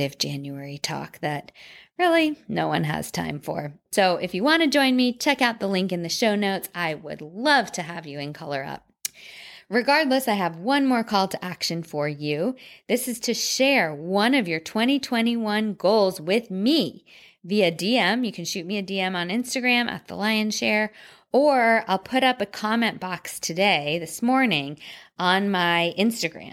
January talk that really no one has time for. So if you want to join me, check out the link in the show notes. I would love to have you in Color Up. Regardless, I have one more call to action for you. This is to share one of your 2021 goals with me via DM. You can shoot me a DM on Instagram at the Lyons' Share, or I'll put up a comment box today, this morning, on my Instagram,